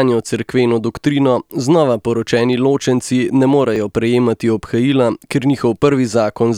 cerkveno doktrino znova poročeni ločenci ne morejo prejemati obhajila, ker njihov prvi zakon